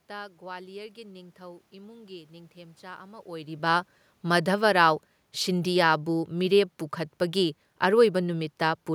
ꯒ꯭ꯋꯥꯂꯤꯌꯔꯒꯤ ꯅꯤꯡꯊꯧ ꯏꯃꯨꯡꯒꯤ ꯅꯤꯡꯊꯦꯝꯆꯥ ꯑꯃ ꯑꯣꯏꯔꯤꯕ ꯃꯥꯙꯕꯔꯥꯎ ꯁꯤꯟꯗꯤꯌꯥꯕꯨ ꯃꯤꯔꯦꯞ ꯄꯨꯈꯠꯄꯒꯤ ꯑꯔꯣꯏꯕ ꯅꯨꯃꯤꯠꯇ